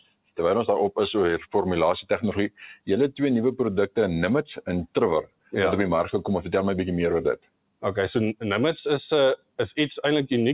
Terwyl ons daarop is oor formulasie tegnologie, julle twee nuwe produkte Nimitz en Triver ja. op die mark gekom. Vertel my 'n bietjie meer oor dit. Ok, so Nimitz is 'n uh, eh, is iets eintlik uniek